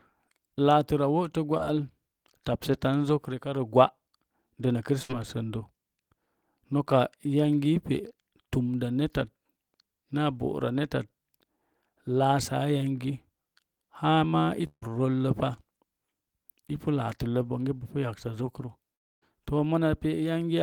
latər wo'oti gwa'al tamsetan zok rekaro gwa dəna kristmassəndə noka yangi ipe tumdanettat naa bo'ra nettat laasa yaugi haa maa i tor rolləpa ipu laatərle bonge bopu yaksazokro to mona yangi